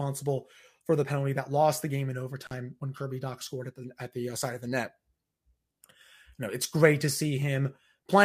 responsible for the penalty that lost the game in overtime when Kirby Dach scored at the at the uh, side of the net. You know, it's great to see him